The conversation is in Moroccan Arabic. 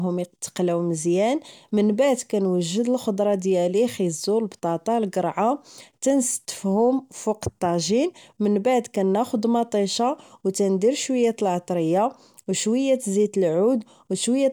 اتقلاو مزيان من بعد كنوجد الخضرة ديالي خيزو البطاطا الكرعة تنستفهم فوق الطاجين من بعد كناخد مطيشة و تندير شوية العطرية و شوية زيت العود و شوية